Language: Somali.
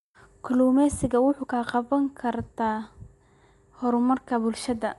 Kalluumaysigu waxa uu ka qayb qaataa horumarka bulshada.